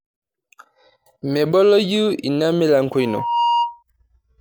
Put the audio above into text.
Meboloyu ina milango ino.